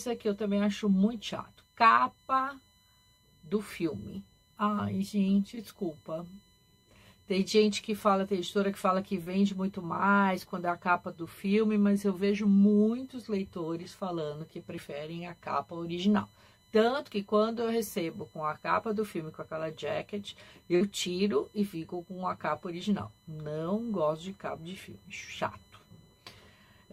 que eu também acho muito chato, capa do filme. Ai, gente, desculpa. Tem gente que fala, tem editora que fala que vende muito mais quando é a capa do filme, mas eu vejo muitos leitores falando que preferem a capa original. Tanto que quando eu recebo com a capa do filme, com aquela jacket, eu tiro e fico com a capa original. Não gosto de capa de filme, chato.